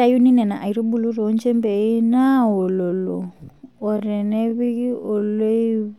Keitayuni Nena aitubulu too nchembei naaololo o tenepiki oloip